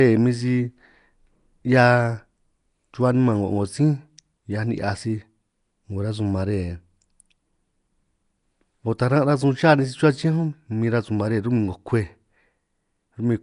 min si 'hia chruhua nimán 'ngo 'ngo sí, hiaj ni'hiaj sij 'ngo rasun mare 'ngo taran' rasun cha nej sij chruhua chiñánj únj, min rasun mare ro'min 'ngo kwej ro'min